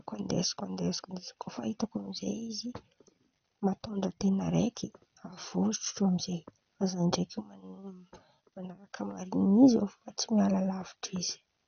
andesiko andesiko izy kô fa itako amizay izy matôndra ten̈a raiky, avôtrotro amizay, avy eo ndraiky man̈araka marin̈y izy eo fo tsy miala lavitry izy,